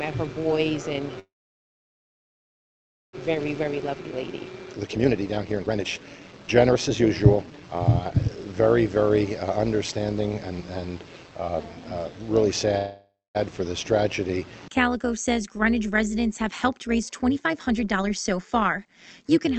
met her boys, and very, very lovely lady the community down here in Greenwich. Generous as usual, uh, very, very uh, understanding and, and uh, uh, really sad for this tragedy. Calico says Greenwich residents have helped raise $2,500 so far. You can